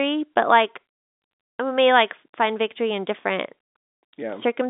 but like we may like find victory in different